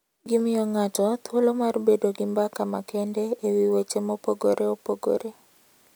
Gimiyo ng'ato thuolo mar bedo gi mbaka makende e wi weche mopogore opogore.